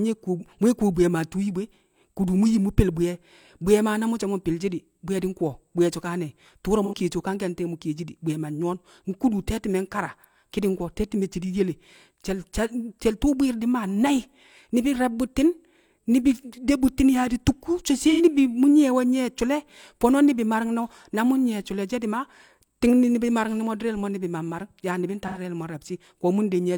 e̱ mu̱ we̱ kuwo bwi̱ye̱ maa tu̱u̱ nyi bu e ma mu̱ yi mu̱ fi̱l bwi̱ye̱ bwi̱ye̱ maa na mu̱ so̱ mu̱ mfi̱l shi̱ di̱, bwi̱ye̱ di̱ nku̱wo̱ bwi̱ye̱ so̱kane̱ tu̱ro̱ kiyeshi o ka nte̱e̱ mu̱ kiyeshi di̱, bwi̱ye̱ ma nyu̱wo̱n. Nkudu te̱ti̱me̱ nkara, ki̱ni̱ng ko̱ te̱ti̱me̱ she̱ di̱ nyele she̱l she̱l she̱l tu̱u̱ bwi̱ɪr di̱ mmaa nai̱, ni̱bi̱ re̱b bu̱tti̱n, ni̱bi̱ nde bu̱tti̱n yaa di̱ tukku so̱ sai ni̱bi̱ yaa mu̱ nyi̱ye̱ we̱ nye̱ sule, fo̱no̱ ni̱bi̱ mari̱ng no̱. Na mu̱ nnyi̱ye shule she̱ di̱ maa, ti̱ng ni̱bi̱ mari̱ng nu̱mo̱ di̱re̱l mo̱ fo̱no̱ ni̱bi̱ ma mmari̱ng, ni̱bi̱ nta di̱re̱l mo̱ ni̱bi̱ re̱bmi̱n ko mu̱ nde nye